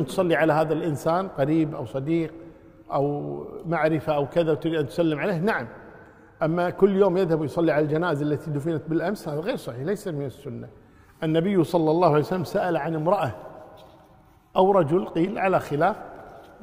تصلي على هذا الإنسان قريب أو صديق أو معرفة أو كذا وتريد أن تسلم عليه نعم أما كل يوم يذهب ويصلي على الجنازة التي دفنت بالأمس هذا غير صحيح ليس من السنة النبي صلى الله عليه وسلم سأل عن امرأة أو رجل قيل على خلاف